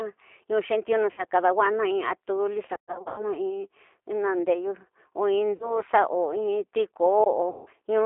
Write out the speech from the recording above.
nxu xetiunu kadawana in aturu xa kadawaena in nandeyu o in nduxa o in tiko o in